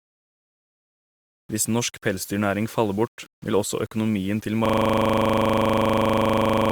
Hvis norsk pelsdyrnæring faller bort, vil også økonomien til